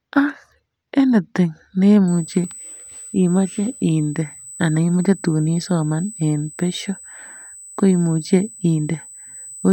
ak anything neimuchi imoche inde anan imuche tuk isoman en besho koimuche inde